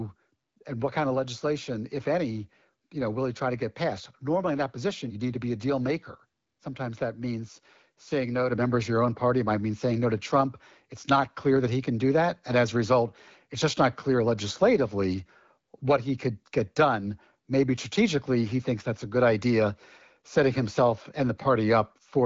and what kind of legislation, if any, you know, will he try to get passed? Normally in that position, you need to be a deal maker. Sometimes that means saying no to members of your own party, it might mean saying no to Trump. It's not clear that he can do that. And as a result, it's just not clear legislatively what he could get done. Maybe strategically, he thinks that's a good idea setting himself and the party up for